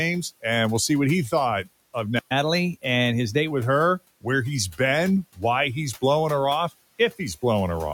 James and we'll see what he thought of Natalie and his date with her, where he's been, why he's blowing her off, if he's blowing her